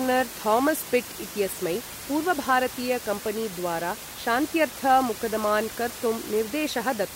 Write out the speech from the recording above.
governor Thomas Pitt इत्यस्मै पूर्वभारतीयकम्पनीद्वारा शान्त्यर्थ मुकदमान् कर्तुं निर्देशः दत्तः